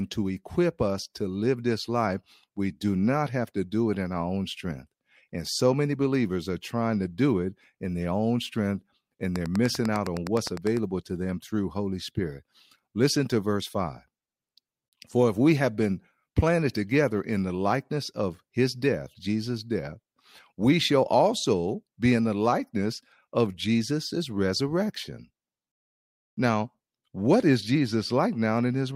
to equip us to live this life. We do not have to do it in our own strength. And so many believers are trying to do it in their own strength and they're missing out on what's available to them through Holy Spirit. Listen to verse 5. For if we have been planted together in the likeness of his death, Jesus' death, we shall also be in the likeness of Jesus' resurrection. Now, what is Jesus like now in his